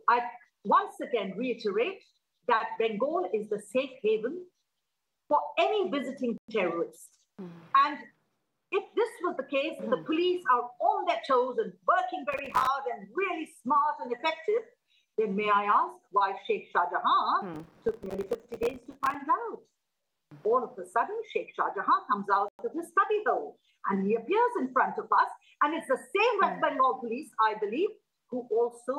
I once again reiterate that Bengal is the safe haven for any visiting terrorist. Mm. And if this was the case, the hmm. police are on their toes and working very hard and really smart and effective, then may I ask why Sheikh Shah Jahan hmm. took nearly 50 days to find out? All of a sudden, Sheikh Shah Jahan comes out of his study hole and he appears in front of us. And it's the same West hmm. Bengal police, I believe, who also